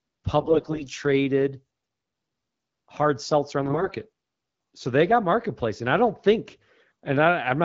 publicly traded hard seltzer on the market. So they got marketplace, and I don't think, and I, I'm